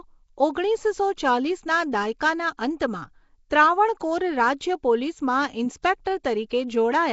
ઓગણીસસો ચાલીસના દાયકાના અંતમાં ત્રાવણકોર રાજ્ય પોલીસમાં ઇન્સ્પેક્ટર તરીકે જોડાયા